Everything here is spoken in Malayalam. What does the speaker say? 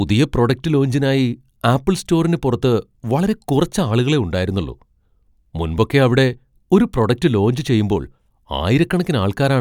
പുതിയ പ്രൊഡക്റ്റ് ലോഞ്ചിനായി ആപ്പിൾ സ്റ്റോറിന് പുറത്ത് വളരെ കുറച്ച് ആളുകളെ ഉണ്ടായിരുന്നുള്ളൂ, മുൻപൊക്കെ അവിടെ ഒരു പ്രൊഡക്റ്റ് ലോഞ്ച് ചെയ്യുമ്പോൾ ആയിരക്കണക്കിന് ആൾക്കാരാണ്